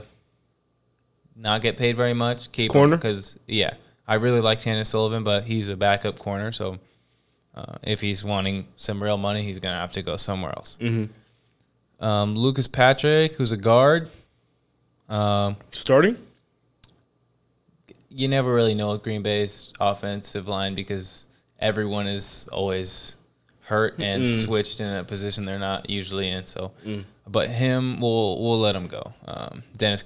not get paid very much, keep corner because yeah, I really like Chandon Sullivan, but he's a backup corner. So uh, if he's wanting some real money, he's gonna have to go somewhere else. Mm-hmm. Um, Lucas Patrick, who's a guard, um, starting. You never really know Green Bay's offensive line because everyone is always hurt and mm. switched in a position they're not usually in. So, mm. but him, we'll we'll let him go. Um, Dennis